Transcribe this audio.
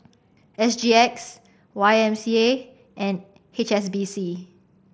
S G X Y M C A and H S B C